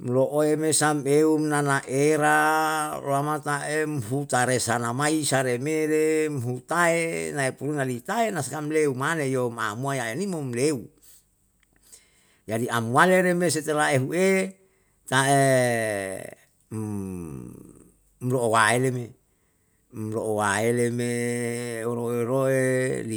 Lo'oe me sampeu nanaera ruamataem hutare sanamai sare me le hutae naipunu nitae saka leum mane yo ma'amua yaenim umleu, jadi amwale me re setelah ehue tae lo'o waele me, lo'o waele me eroe roe